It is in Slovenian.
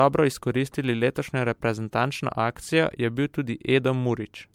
dobro izkoristili letošnjo reprezentančno akcijo, je bil tudi Edo Murić.